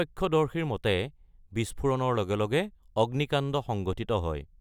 প্ৰত্যক্ষদৰ্শীৰ মতে, বিস্ফোৰণৰ লগে লগে অগ্নিকাণ্ড সংঘটিত হয়।